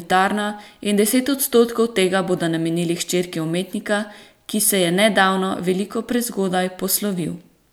humanitarna in deset odstotkov tega bodo namenili hčerki umetnika, ki se je nedavno, veliko prezgodaj, poslovil.